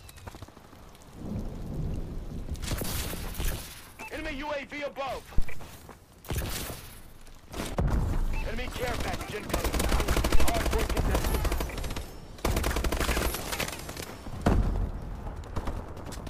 Enemy UAV above. Enemy care package incoming. Hardpoint contested.